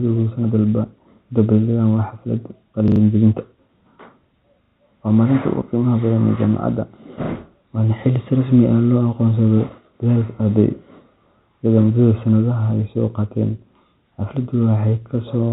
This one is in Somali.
sanad walba u dabbaaldegaan waa Xafladda Qalinjebinta. Waa maalinta ugu qiimaha badan ee jaamacadda, waana xilli si rasmi ah loo aqoonsado dadaalka ardayda muddada sanadaha ah ay soo qaateen. Xafladan waxa ka soo